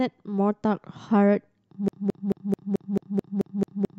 Montague Harrod